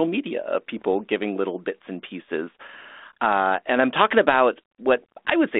media, of people giving little bits and pieces. Uh, and I'm talking about what I would say